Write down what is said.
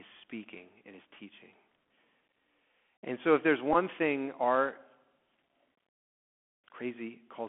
is speaking and is teaching. And so, if there's one thing our crazy